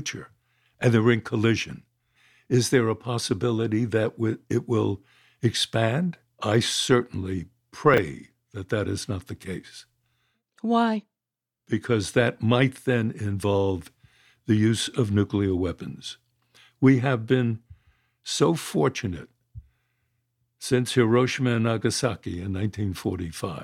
future, and they're in collision. Is there a possibility that it will expand? I certainly pray that that is not the case. Why? Because that might then involve the use of nuclear weapons. We have been so fortunate since Hiroshima and Nagasaki in 1945